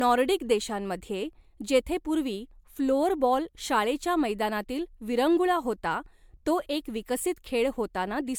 Nordic देशांमध्ये, जेथे पूर्वी फ्लोअरबॉल शाळेच्या मैदानातील विरंगुळा होता, तो एक विकसित खेळ होताना दिसू